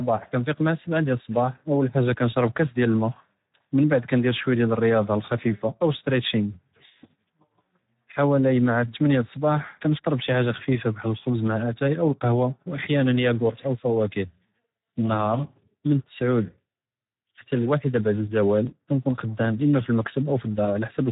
כּנפִיק מע־סבְעַה דיאל א־סבַאח, אול חאג'ה כּנשרב כּאס דיאל למא, מִנבּעְד כּנדִיר שוויה דיאל רִיַאצַה ח'פִיפה או א־סטְרִישִין, חוולי מע א־תְמניה ד־סבַאח, כּנפטר בּשי חאג'ה ח'פִיפה בּחאל ח'בז מע אתַאי או לְקַהווה, וּאַחְיַאנַאן יַאגורְת או פְוָואקֵה. נהאר מן א־תְסְעוד חְתַא לְוַאחְדַה בּעְד א־זוואל, כּנכון ח'דאאם, אימא פי לְמכְתַב או פי דדַאר עאלַא חְסאב